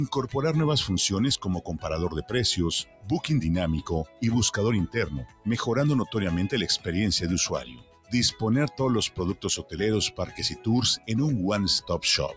incorporar nuevas funciones como comparador de precios, booking dinámico y buscador interno, mejorando notoriamente la experiencia de usuario. Disponer todos los productos hoteleros, parques y tours en un one-stop shop.